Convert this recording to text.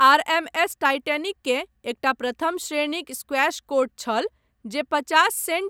RMS टाइटैनिककेँ एकटा प्रथम श्रेणीक स्क्वैश कोर्ट छल जे पचास सेंटमे